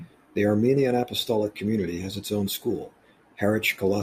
The Armenian Apostolic community has its own school, Haratch